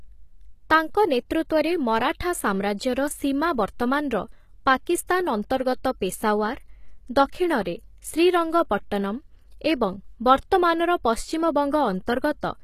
ତାଙ୍କ ନେତୃତ୍ୱରେ ମରାଠା ସାମ୍ରାଜ୍ୟର ସୀମା ବର୍ତ୍ତମାନର ପାକିସ୍ତାନ ଅନ୍ତର୍ଗତ ପେଶାୱାର, ଦକ୍ଷିଣରେ ଶ୍ରୀରଙ୍ଗପଟ୍ଟନମ୍‌ ଏବଂ ବର୍ତ୍ତମାନର ପଶ୍ଚିମବଙ୍ଗ ଅନ୍ତର୍ଗତ